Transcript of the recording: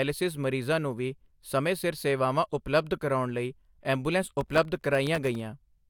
Dialysis ਮਰੀਜ਼ਾਂ ਨੂੰ ਵੀ ਸਮੇਂ ਸਿਰ ਸੇਵਾਵਾਂ ਉਪਲਬਧ ਕਰਾਉਣ ਲਈ ਐਂਬੂਲੈਂਸ ਉਪਲਬਧ ਕਰਾਈਆਂ ਗਈਆਂ।